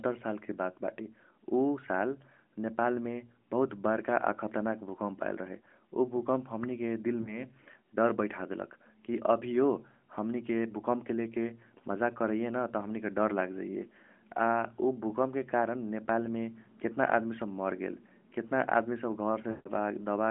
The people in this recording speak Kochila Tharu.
सालके बात बाटे, उ साल नेपालमे बहुत बर्का आ खतरनाक भूकंप आएल रहे । उ भूकंप हमनीके दिलमे डर बैठादेलक कि अभियो हमनीके भूकंपके लेके मजाक करैये न त हमनीके डर लाग जाइये। आ उ भूकंपके कारण नेपालमे केतना आदमी सब मर्गेल केतना आदमी सब घरसे दाबागेल,